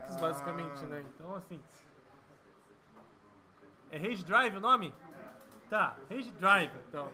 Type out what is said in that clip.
X, ah. basicamente, ah. né? Então, assim... É Rage Drive o nome? Tá, Rage Drive, então.